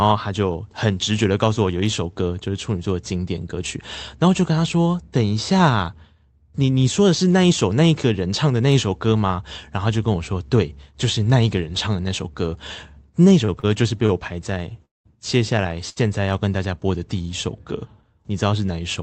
后他就很直觉的告诉我，有一首歌就是处女座的经典歌曲。然后就跟他说：“等一下，你你说的是那一首那一个人唱的那一首歌吗？”然后就跟我说：“对，就是那一个人唱的那首歌。那首歌就是被我排在接下来现在要跟大家播的第一首歌。”你知道是哪一首